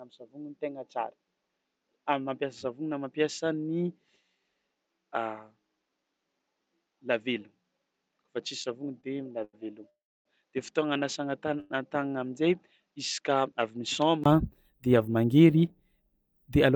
am'savogno no tegna tsara, a mampiasa savogno na mampiasa ny lavelogno kaofa tsisy savogno de lavelogno de fotoagna agnasagna tàn- a tàgnana amin-jay isaka avy misaoma de avy mangery de